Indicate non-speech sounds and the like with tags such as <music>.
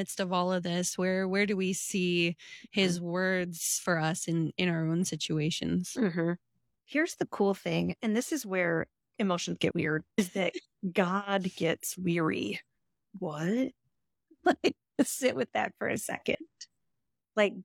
midst of all of this where where do we see his words for us in in our own situations mm-hmm. here's the cool thing and this is where emotions get weird is that god gets weary what <laughs> me sit with that for a second like